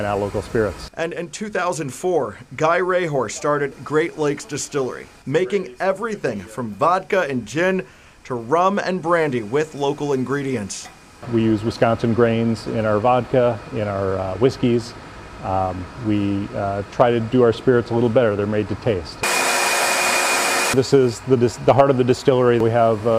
not local spirits? And in 2004, Guy Rehorst started Great Lakes Distillery, making everything from vodka and gin to rum and brandy with local ingredients. We use Wisconsin grains in our vodka, in our uh, whiskeys. Um, we uh, try to do our spirits a little better. They're made to taste. This is the, the heart of the distillery. We have uh,